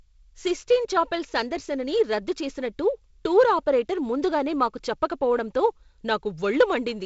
Cystine Chapel సందర్శనని రద్దు చేసినట్టు టూర్ ఆపరేటర్ ముందుగానే మాకు చెప్పకపోవడంతో నాకు వళ్ళు మండింది.